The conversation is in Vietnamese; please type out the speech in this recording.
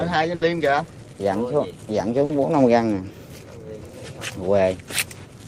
hai với liêm kìa dặn xuống dặn xuống bốn năm găng à quê